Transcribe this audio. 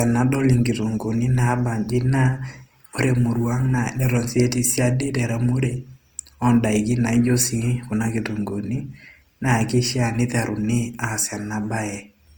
tenadol inkitunguuni naabanji naa ore emurua ang naa neton sii etii siadi teremore oondaiki naijo sii kuna kitunguuni na kishiaa niteruni aas ena baye